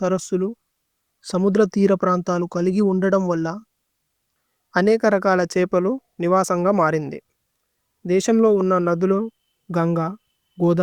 സരസുലു സമുദ്ര തിരപ്രന്തലു കലിഗിവ് ഉന്രദമ് വല്ല അനേകര കാല ഛേപലു നിവാസന്ഗ മരിന്ദി। ദേശേമ് ലോ ഉന്ന നദുലു ഗന്ഗ,